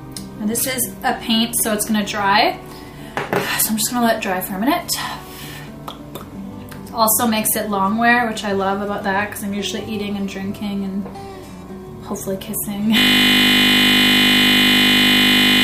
And this is a paint, so it's gonna dry. So I'm just gonna let it dry for a minute. It also makes it long wear, which I love about that because I'm usually eating and drinking and hopefully kissing